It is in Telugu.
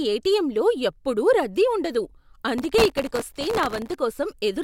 ఎటిఎంలో ఎప్పుడూ రద్దీ ఉండదు, అందుకే ఇక్కడికొస్తే నా వంతు కోసం